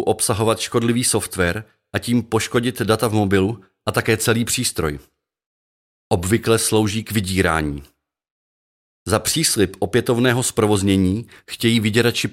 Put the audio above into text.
obsahovat škodlivý software a tím poškodit data v mobilu a také celý přístroj. Obvykle slouží k vydírání. Za příslip opětovného zprovoznění chtějí vyděrači